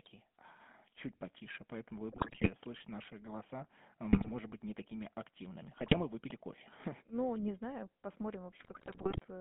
такие «А, чуть потише, поэтому вы будете слышать наши голоса, может быть, не такими активными. Хотя мы выпили кофе. Ну, не знаю, посмотрим вообще, как это будет